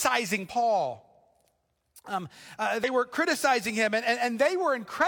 criticizing Paul. Um, uh, they were criticizing him, and, and, and they were